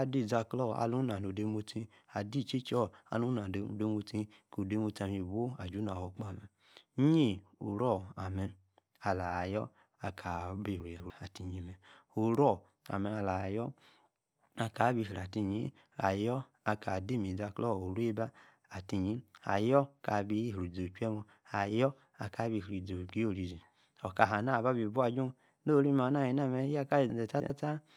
de izakloor, anu, na no-odemostic, ade-ichechor, alu-ina no-odemosjie, koo ode-mostie mee, iibu aju na-awor kpa mee, yie-oro-ama alayor aka biiy, ateyin mee, oro-ama, awor ka biriy ateyin mee, aka- dimizaklor, urubo, ateyin, ayor ka-biriy izi oche-emo, ayor kai biriy-zi ogie-orizi, uka haa, na-ba-bi, bua ajuu norim-amaa alinamee, yaa-kalizeze, tata teta,